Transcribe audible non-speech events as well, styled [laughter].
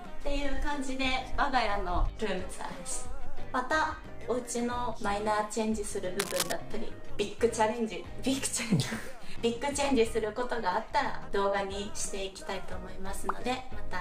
っていう感じで我が家のルームツアーですまたお家のマイナーチェンジする部分だったりビッグチャレンジビッグチャレンジ [laughs] ビッグチェンジすることがあったら動画にしていきたいと思いますのでまた